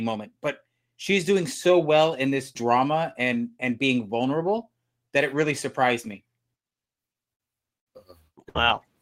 moment. But she's doing so well in this drama and and being vulnerable that it really surprised me. Wow.